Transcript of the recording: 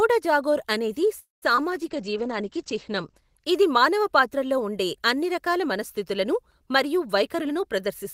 గౌడ జాగోర్ అనేది సామాజిక జీవనానికి చిహ్నం, ఇది మానవ పాత్రల్లో ఉండే అన్ని రకాల మనస్థితులను మరియు వైఖరులను ప్రదర్శిస్తుంది.